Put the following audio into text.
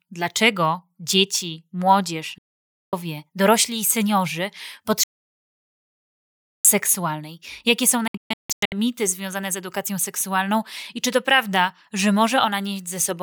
Dlaczego dzieci, młodzież, nastolatkowie, dorośli i seniorzy potrzebują seksualnej? Jakie są najczęstsze mity związane z edukacją seksualną i czy to prawda, że może ona nieść ze sobą